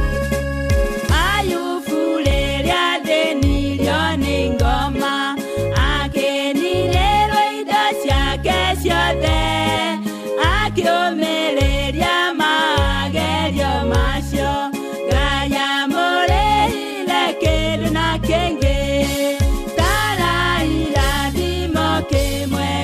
you're mad.